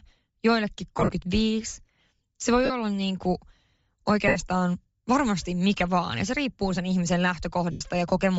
joillekin 35. Se voi olla niin kuin oikeastaan varmasti mikä vaan. Ja se riippuu sen ihmisen lähtökohdista ja